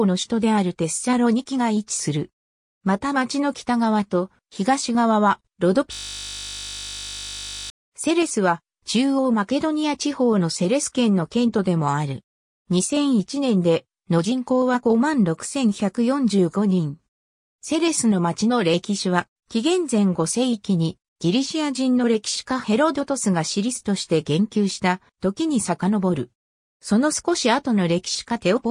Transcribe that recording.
の首都であるテッサロニキが位置する。また町の北側と東側はロドピセレスは中央マケドニア地方のセレス県の県都でもある。2001年での人口は56,145人。セレスの町の歴史は、紀元前5世紀にギリシア人の歴史家ヘロドトスがシリスとして言及した時に遡る。その少し後の歴史家テオポ